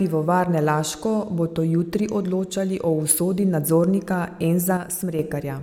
Pivovarne Laško bodo jutri odločali o usodi nadzornika Enza Smrekarja.